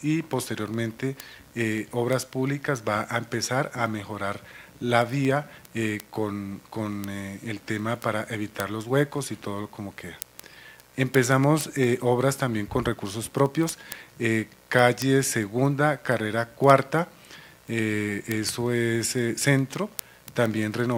y posteriormente eh, Obras Públicas va a empezar a mejorar la vía eh, con, eh, el tema para evitar los huecos y todo como queda. Empezamos obras también con recursos propios, calle segunda, carrera cuarta, eso es centro, también renovar